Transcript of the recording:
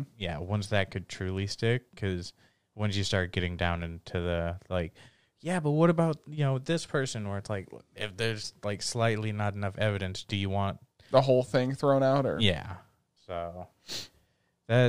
yeah, ones that could truly stick. Because once you start getting down into the like, yeah, but what about you know this person? Where it's like, if there's like slightly not enough evidence, do you want? The whole thing thrown out, or Yeah. So that